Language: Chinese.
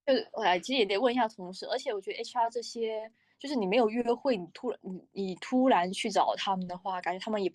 就哎，其实也得问一下同事。而且我觉得 HR 这些，就是你没有约会，你突然你你突然去找他们的话，感觉他们也不